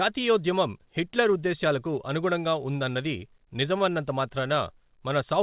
జాతీయోద్యమం Hitler ఉద్దేశ్యాలకు అనుగుణంగా ఉందన్నది నిజమన్నంత మాత్రాన, మన